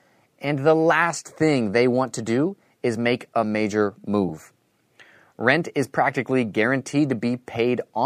And the last thing they want to do is make a major move. Rent is practically guaranteed to be paid on